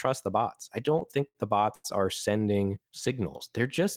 trust the bots. I don't think the bots are sending signals. They're just